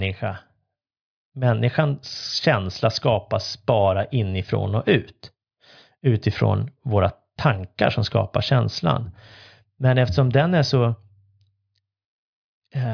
människa. Människans känsla skapas bara inifrån och ut. Utifrån vårat tankar som skapar känslan. Men eftersom den är så... Eh,